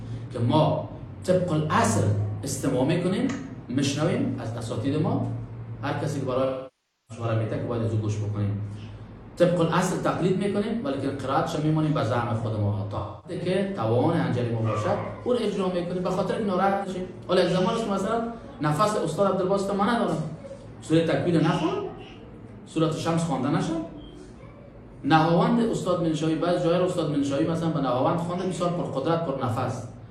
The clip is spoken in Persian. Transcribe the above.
که ما طبق الاصل استماع میکنیم مشنویم از اساتید ما هر کسی که برای مشوره میده که باید از گوش بکنیم طبق الاصل تقلید میکنیم ولیکن قرائتش میمونیم به زعم خود ما تا که توان انجلی ما باشد او اجرا میکنیم به خاطر که ناراحت نشیم حالا زمانش مثلا نفس استاد عبدالباسط ما ندارم سوره تکبیر نخون سوره شمس خوانده نشد نهاوند استاد منشایی بعض جای استاد منشایی مثلا به نهاوند خوانده بسیار پر قدرت پر نفس